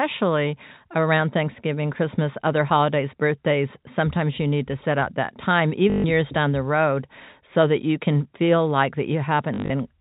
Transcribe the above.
especially around Thanksgiving, Christmas, other holidays, birthdays. Sometimes you need to set out that time even years down the road so that you can feel like that you haven't been